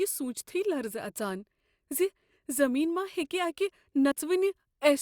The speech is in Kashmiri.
سوٗنٛچتھٕے لرزٕ اژان زِ ز زٔمیٖن ما ہیٚکہ اکہ نژوٕنہ